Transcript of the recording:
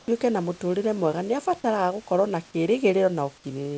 atuĩke na mũtũũrĩre mwega nĩ abataraga gũkorũo na kĩĩrĩgĩrĩro na ũkirĩrĩria.